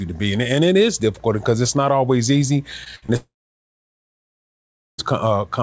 you to be. And, and it is difficult because it's not always easy and it's uh,